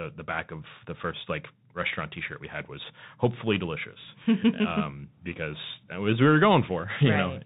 the, the back of the first like restaurant T-shirt we had was hopefully delicious, um, because that was we were going for. You right. know,